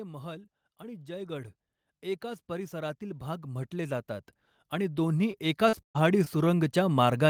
महल आणि जयगढ़ एकाच परिसरातील भाग म्हटले जातात आणि दोन्ही एकाच पहाड़ी सुरंगच्या मार्गाने